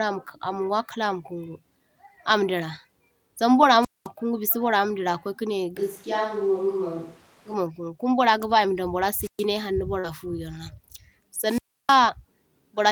ama k ama nwa kalama kungu ama dira, zam bara ka kungu bisi bara ma dira kwai kane gaskiya ingawo inga maŋ inga maŋ kungu, kuma bara gaba ima dan barase jinai hanno bara fu'yan ra. bara